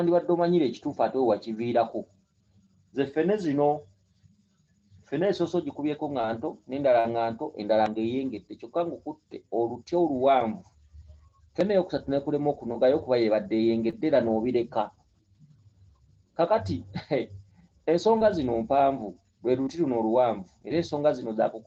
wewandibadde omanyire ekituufu ate wewakiviirako ze ffene zino ffene esooso ogikubyeko nga nto n'endala nga nto endala ngaeyengedde kyokka ngaokutte oluti oluwanvu twena eyokusatu nekulema okunogayo okuba yebadde yengedde era n'obireka kakati ensonga zino mpanvu lwe luti luno oluwanvu era ensonga zino